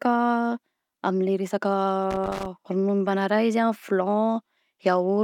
ka am'le resaka mombana raha izy a: flan, yaourt,